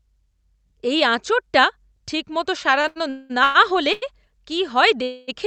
এই আঁচড়টা ঠিক মতো সারানো না হলে কি হয় দেখে